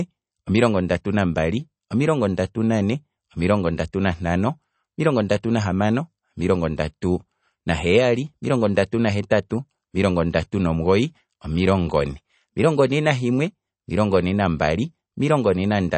omilongo ndatu nambali, omilongo ndatu nandatu, omilongo ndatu nane, omilongo ndatu nantano, omilongo ndatu nahamano, omilongo ndatu naheyali, omilongo ndatu nahetatu, omilongo ndatu nomugoyi, omilongo ne, omilongo ne nahimwe, omilongo ne nambali, omilongo ne nandatu,